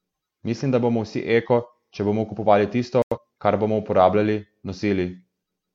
Mislim, da bomo vsi eko, če bomo kupovali tisto, kar bomo uporabljali, nosili.